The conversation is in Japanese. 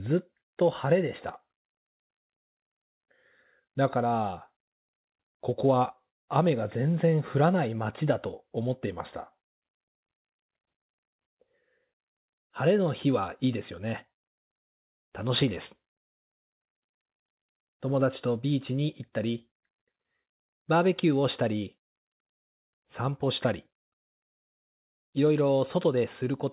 ずっと晴れでした。だから、ここは雨が全然降らない街だと思っていました。晴れの日はいいですよね。楽しいです。友達とビーチに行ったり、バーベキューをしたり、散歩したり、いろいろ外でするこ